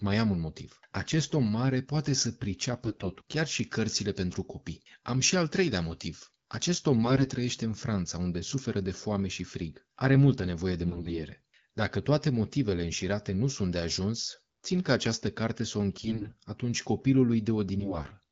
Mai am un motiv. Acest om mare poate să priceapă tot, chiar și cărțile pentru copii. Am și al treilea motiv. Acest om mare trăiește în Franța, unde suferă de foame și frig. Are multă nevoie de mângâiere. Dacă toate motivele înșirate nu sunt de ajuns, țin că această carte să o închin atunci copilului de odinioară,